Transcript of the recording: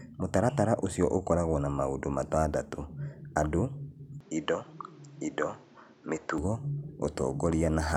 Mũtaratara ũcio ũkoragwo na maũndũ matandatũ (andũ, indo, indo, mĩtugo, ũtongoria, na